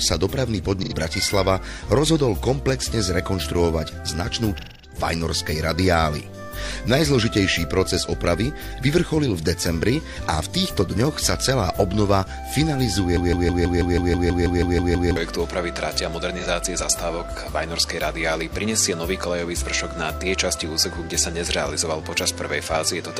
sa dopravný podnik Bratislava rozhodol komplexne zrekonštruovať značnú Vajnorskej radiály. Najzložitejší proces opravy vyvrcholil v decembri a v týchto dňoch sa celá obnova finalizuje projektu opravy trati a modernizácie zastávok Vajnorskej radiály prinesie nový kolejový zvršok na tie časti úseku, kde sa nezrealizoval počas prvej fázy. Je to